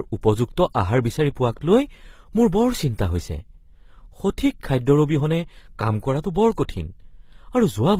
উপযুক্ত আহাৰ বিচাৰি পোৱাকলৈ মোৰ বৰ চিন্তা হৈছে। সঠিক খাদ্যৰ অবিহনে কাম কৰাটো বৰ কঠিন আৰু যোৱা